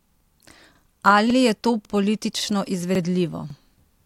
Ali je to politično izvedljivo?